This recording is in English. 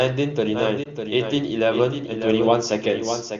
nineteen thirty nine eighteen eleven and twenty one seconds